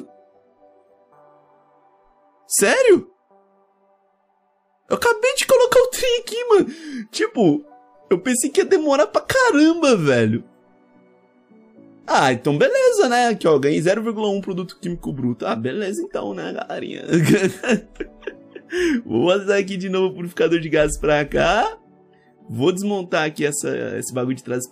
Sério? Eu acabei de colocar o trem aqui, mano. Tipo, eu pensei que ia demorar pra caramba, velho. Ah, então beleza, né? Aqui, ó, ganhei 0,1 produto químico bruto. Ah, beleza então, né, galerinha? Vou usar aqui de novo o purificador de gás pra cá. Vou desmontar aqui essa, esse bagulho de trás